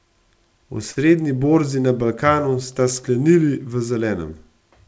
Osrednji borzi na Balkanu sta sklenili v zelenem.